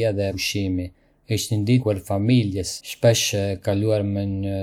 dhe pushimi. Është një ditë dedikuar familjes, shpesh e kaluar me një